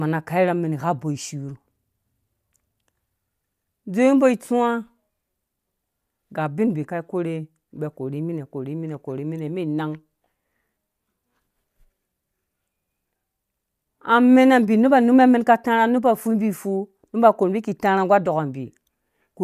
mana kau irham mɛn igha boi surh dzowe mbɔ itsuwã gɛ ubin mbi kai korhe mbi akorhe minɛ korhe minɛ korhe minɛ mɛn nang amɛna mbi neba nyanga mbi ifu beba korhu mbi ki tẽrha ngu adɔka mbi